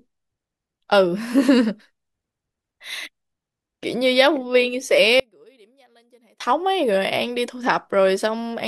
ừ kiểu như giáo viên sẽ gửi điểm danh lên trên hệ thống ấy rồi An đi thu thập rồi xong An